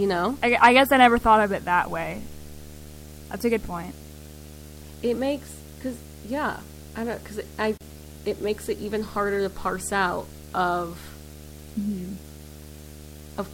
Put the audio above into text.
You know? I, I guess I never thought of it that way. That's a good point. It makes, because, yeah, I don't because it, I it makes it even harder to parse out of. Mm-hmm. Of